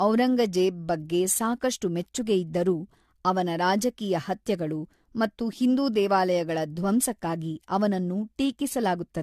ಔರಂಗಜೇಬ್ ಬಗ್ಗೆ ಸಾಕಷ್ಟು ಮೆಚ್ಚುಗೆಯಿದ್ದರೂ, ಅವನ ರಾಜಕೀಯ ಹತ್ಯಗಳು ಮತ್ತು ಹಿಂದೂ ದೇವಾಲಯಗಳ ಧ್ವಂಸಕ್ಕಾಗಿ ಅವನನ್ನು ಟೀಕಿಸಲಾಗುತ್ತದೆ.